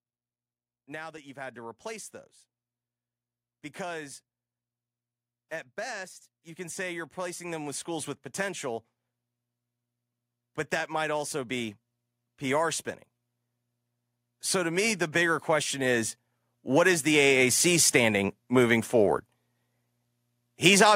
now that you've had to replace those? Because at best, you can say you're placing them with schools with potential, but that might also be PR spinning. So to me, the bigger question is what is the AAC standing moving forward? He's